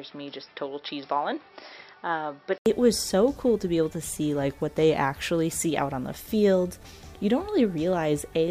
here's me just total cheeseballing. Uh, but it was so cool to be able to see like what they actually see out on the field. You don't really realize a